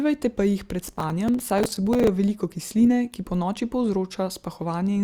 uživajte pa jih pred spanjem, saj vsebujejo veliko kisline, ki ponoči povzroča spahovanje